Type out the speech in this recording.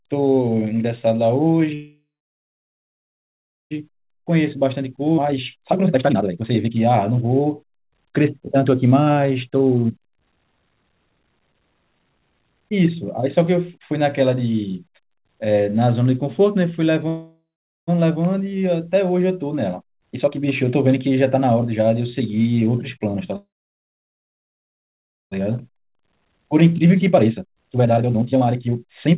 tô ingressado lá hoje, conheço bastante coisa, mas sabe quando você tá estagnado, velho? Você vê que, ah, não vou crescer tanto aqui mais, tô... Isso. Aí só que eu fui naquela de... É, na zona de conforto, né? Fui levando, levando e até hoje eu tô nela. E só que, bicho, eu tô vendo que já tá na hora já de eu seguir outros planos, tá ligado? Por incrível que pareça, tu é da área de odonto e é uma área que eu sempre